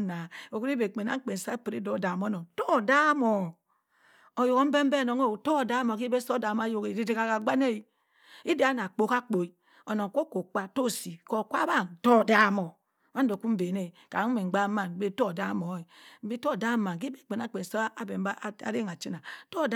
ka owuri be kpannakpa sa piri tọ odani onnon tọo odam-o ididka ka banna ida annon kpo akpo onnong oko kwa tọ osi, okko kwa odam to odam-o mundo ki danna kam immi baak mu to dam-o mbi todam-mand ki ba kpannan kpa sa abi arang achina